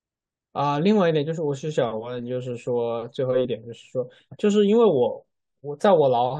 啊，另外一点就是，我是想问，就是说最后一点就是说，就是因为我我在我脑